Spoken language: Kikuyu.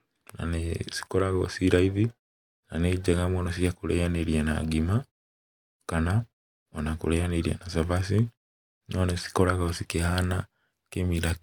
na nĩcikoragwo ciĩ raithi, na nĩ njega mũno cia kũrĩanĩria na ngima kana ona kũrĩanĩria na cabaci, no nĩcikoragwo cikĩhana kĩmira